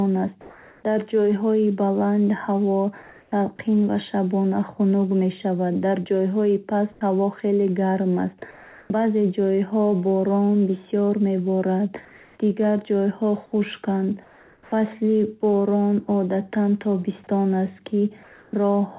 аст. Дар ҷойҳои баланд ҳаво салқин ва шабона хунук мешавад. Дар ҷойҳои паст, ҳаво хеле гарм аст. Баъзе ҷойҳо борон бисёр меборад, дигар ҷойҳо хушканд. Фасли борон одатан тобистон аст, ки роҳҳо